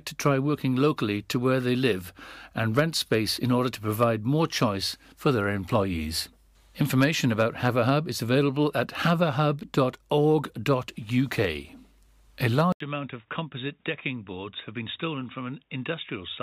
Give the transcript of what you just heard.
to try working locally to where they live and rent space in order to provide more choice for their employees. Information about Haverhub is available at haverhub.org.uk. A large amount of composite decking boards have been stolen from an industrial site